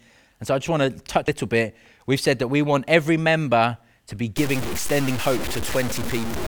And so I just want to touch little bit. We've said that we want every member to be giving extending hope to 20 people,